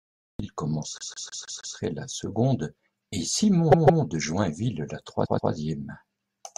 Joinville commencerait la seconde, et Simon de Joinville, la troisième.